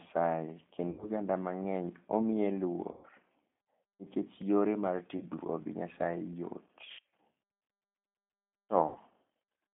Nyasaye kendo oganda mangeny omiye luor nikech yore mar tudruok gi Nyasaye yot .To